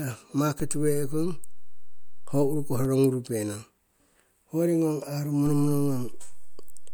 market we'kong ho urukoh rorogurupenong. Hoyori ngong arung monomonoru ngong